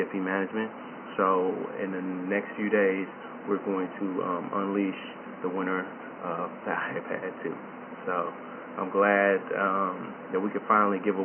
DFE Management. So in the next few days, we're going to um, unleash the winner of the iPad 2. So I'm glad um, that we could finally give